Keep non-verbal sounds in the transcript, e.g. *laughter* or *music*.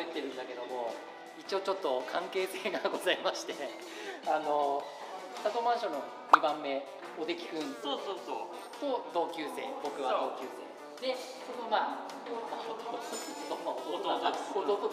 ってるんだけども一応ちょっと関係性がございまして *laughs* あの佐藤マンションの2番目おできくんと同級生僕は同級生でそのまあ *laughs* 弟なんです間